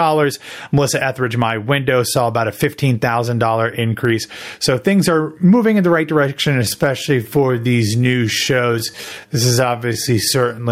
dollars. Melissa Etheridge My Window saw about a fifteen thousand dollar increase. So things are moving in the right direction direction, especially for these new shows. This is obviously certainly